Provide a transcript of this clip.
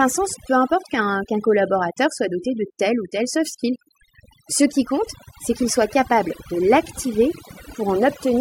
un sens, peu importe qu'un collaborateur soit doté de tel ou tel soft skill. Ce qui compte, c'est qu'il soit capable de l'activer pour en obtenir